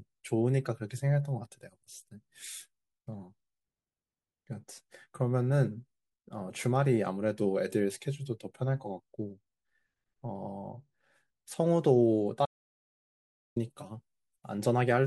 좋으니까 그렇게 생각했던 것 같아 내가 봤을 때. 어. 그렇지. 그러면은 어 주말이 아무래도 애들 스케줄도 더 편할 것 같고 어 성우도 다른 있으니까 안전하게